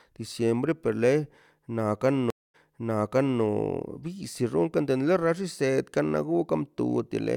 diciembre per le naꞌ kano bizꞌ sirronkaꞌ denle rrersendkaꞌ naꞌ gogkaꞌ to dii denle